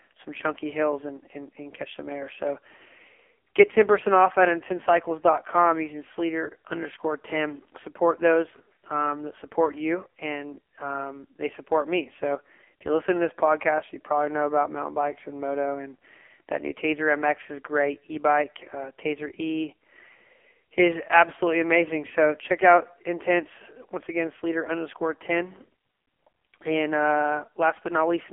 some chunky hills and, and, and catch some air. So Get 10% off at intensecycles.com using Sleeter underscore 10. Support those um, that support you, and um, they support me. So if you listen to this podcast, you probably know about mountain bikes and moto, and that new Tazer MX is great. E bike, uh, Tazer E is absolutely amazing. So check out Intense, once again, Sleeter underscore 10. And uh, last but not least,